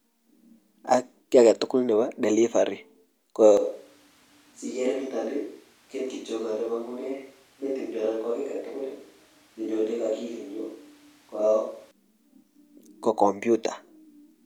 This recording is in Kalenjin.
ak kii aketukul nebo delivery ko sikere niton nii kiit kityo nemongune metinyun anan ko kii aketukul nenyone en okilinyun ko kompyuta